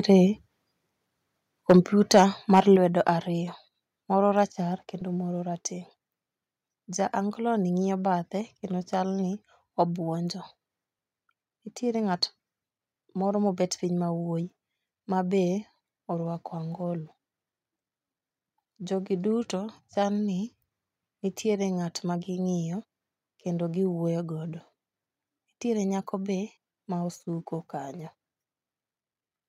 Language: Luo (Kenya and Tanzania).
komputa mar lwedo ariyo moro marachar kendo moro mareteng'. Jangolo ni ng'iyo bathe kendo chal ni obuonjo. Nitiere ng'at moro mobet piny mawuoyi mabe orwako angolo. Jogi duto chal ni nitiere ng'at ma ging'iyo kendo giwuoyo godo nitiere nyako be ma osuko kanyo.